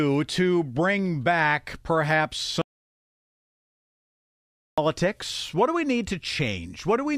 do to bring back perhaps some politics? What do we need to change? What do we